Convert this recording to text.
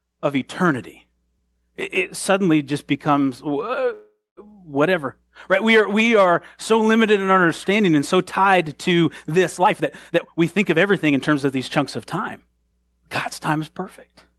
of eternity. It, it suddenly just becomes whatever right we are we are so limited in our understanding and so tied to this life that that we think of everything in terms of these chunks of time god's time is perfect